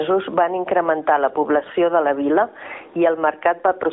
van incrementar la població de la vila i el mercat va